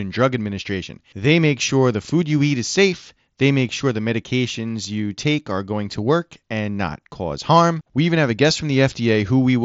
and Drug Administration. They make sure the food you eat is safe. They make sure the medications you take are going to work and not cause harm. We even have a guest from the FDA who we will